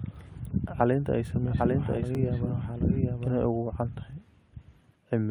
Caleenta ay saamaysay waxaa laga yaabaa inay ugu wacan tahay